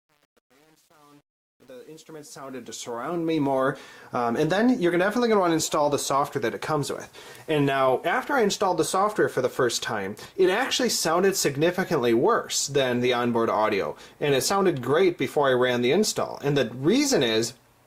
the band sound, the instruments sounded to surround me more. Um, and then you're definitely going to want to install the software that it comes with. And now, after I installed the software for the first time, it actually sounded significantly worse than the onboard audio. And it sounded great before I ran the install. And the reason is